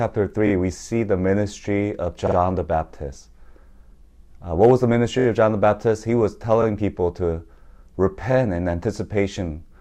chapter 3, we see the ministry of John the Baptist. Uh, what was the ministry of John the Baptist? He was telling people to repent in anticipation